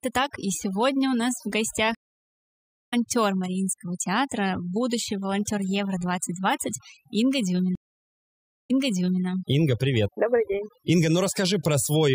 это так, и сегодня у нас в гостях волонтер Мариинского театра, будущий волонтер Евро-2020 Инга Дюмина. Инга, привет. Добрый день. Инга, ну расскажи про свой